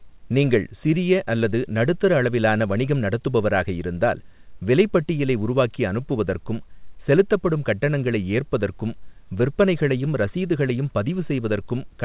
நீங்கள் சிறிய அல்லது நடுத்தர அளவிலான வணிகம் நடத்துபவராக இருந்தால், விலைப்பட்டியலை உருவாக்கி அனுப்புவதற்கும், செலுத்தப்படும் கட்டணங்களை ஏற்பதற்கும், விற்பனைகளையும் ரசீதுகளையும் பதிவுசெய்வதற்கும்